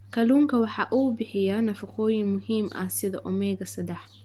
Kalluunku waxa uu bixiyaa nafaqooyin muhiim ah sida omega-sedax.